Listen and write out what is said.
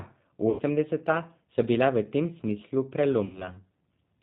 osemdeseta so bila v tem smislu prelomna.